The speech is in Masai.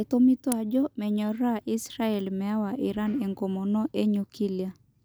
Etomito ajo:Menyoraa Israel mewa Iran enkomono e nyukilia.''